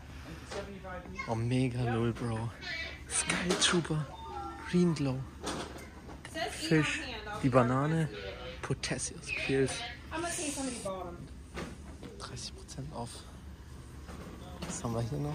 Omega lol, Bro. Skytrooper. Green Glow. Fisch. Die Banane. Potassius Kills. Prozent auf. Was haben wir hier noch?